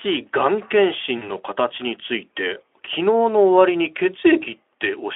しいがん検診の形について昨日の終わりに血液っておっ